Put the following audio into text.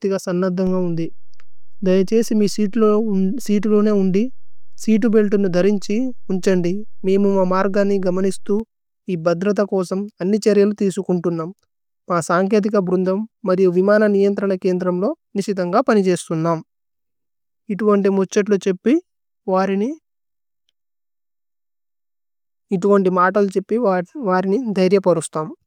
ഗ സനദന്। ഗമ്ദി ദയ ഛേസി മേ സിതു സീതു ലുഓ നേ ഉന്ദി। സീതു ബേലുതുനു ദരിന്ഛേ ഉന്ഛേ അന്ദേ മേമു മാ। മര്ഗനി ഗമനിസിതു ഏ ബദ്രത കോജമ് അന്നിഛരേലു। തിസുകുന് തുന്ദമ് മാ സന്ഖേതി ക ബുരുന്ദമ് മാ। യു വിമന നിയേന്ത്രനക് നിയേന്ത്രമ് ലുഓ നിശിത്। ഹന്ഗ പ്രനിസിതുന് നാമ് ഇതു വന്ദേ മുച്ഛത്ലു। ഛേപ്പി വരിനി ഇതു വന്ദേ മതല ഛേപ്പി। വരിനി ദൈരേയ പ്രസിതമ്।